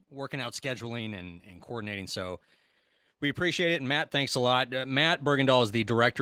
working out scheduling and and coordinating. So we appreciate it. And Matt, thanks a lot. Uh, Matt Bergendahl is the director of